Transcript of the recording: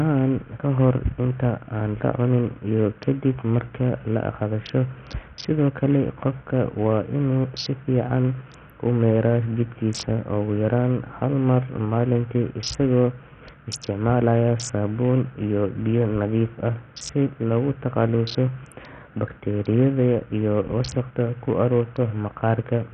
ahaan ka hor inta aan la cunin iyo kadib marka la kaadsho. Sidoo kale, qofka waa inuu si fiican u mayraa jidhkiisa ugu yaraan hal mar maalintii isagoo isticmaalaya saabuun iyo biyo nadiif ah si looga takhaluso bakteeriyada iyo wasakhda ku ururta maqaarka.